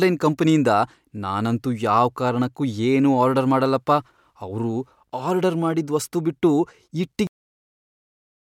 online ಕಂಪನಿಂದ ನಾನಂತೂ ಯಾವ್ ಕಾರ್ಣಕ್ಕೂ ಏನೂ ಆರ್ಡರ್ ಮಾಡಲ್ಲಪ, ಅವ್ರು ಆರ್ಡರ್ ಮಾಡಿದ್ ವಸ್ತು ಬಿಟ್ಟು ಇಟ್ಟಿಗೆ